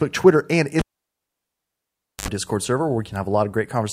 Twitter, and Discord server where we can have a lot of great conversation